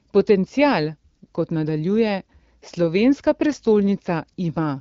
Potencial, kot nadaljuje, slovenska prestolnica ima.